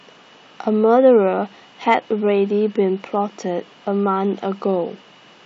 A murdera had already been plotted A mon ago